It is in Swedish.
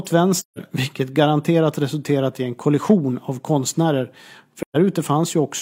åt vänster, vilket garanterat resulterat i en kollision av konstnärer, för ute fanns ju